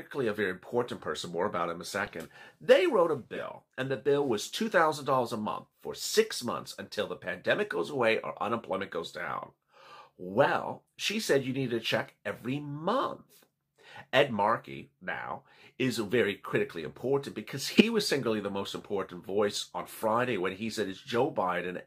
a very important person, more about him in a second. They wrote a bill, and the bill was $2,000 a month for six months until the pandemic goes away or unemployment goes down. Well, she said you need a check every month. Ed Markey now is very critically important because he was singularly the most important voice on Friday when he said it's Joe Biden